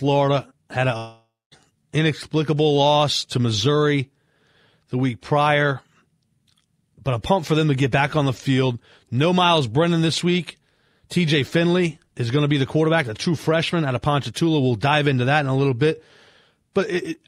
Florida, had an inexplicable loss to Missouri the week prior but I'm pumped for them to get back on the field. No Miles Brennan this week. TJ Finley is going to be the quarterback, a true freshman out of Ponchatoula. We'll dive into that in a little bit. But it, it,